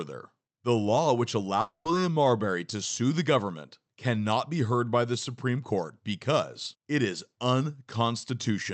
further. The law which allowed William Marbury to sue the government cannot be heard by the Supreme Court because it is unconstitutional.